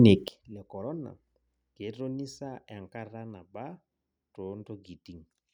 le korona ketoni sa enkata nabaa toontkiting'